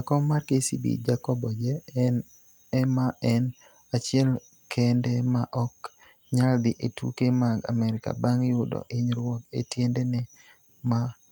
Jakom mar KCB, Jacob Ojee en ema en achiel kende ma ok nyal dhi e tuke mag Amerka bang' yudo hinyruok e tiendene ma